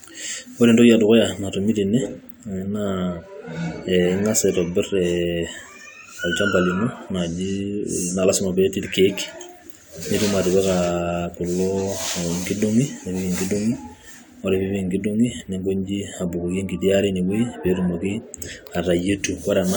Ore entoki edukuya naa igas aitobir ee, Olchamba lino naa lazima pee etii ilkeek, nitum atipika inkidongi, ore pee ipik inkidongi nipik abukoki enkiti are ineweji, pee etumoki